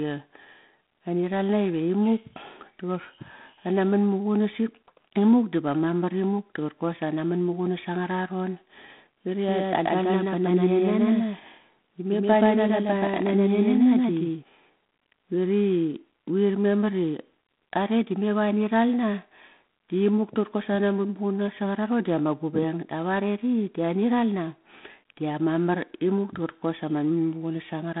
ani ral na ive imuk, ana mun muqunas imuk diva ma mar imuk doqarkos ana mun mugunas anga ra ron. Kari adal na ba nanien nana dime ba ani ral na ba nanien nana di qari quir memari are di me va ani ralna di muk daqor kos an munmuqunas angararon diama guveng dap are ri, di ani ralna diama mar imuk qarkos ama man muqunas anga